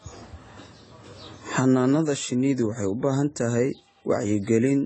Xannaanada shinnidu waxay u baahan tahay wacyigelin